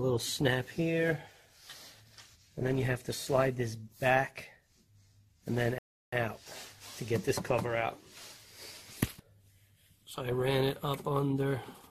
little snap here. And then you have to slide this back and then out to get this cover out. So I ran it up under.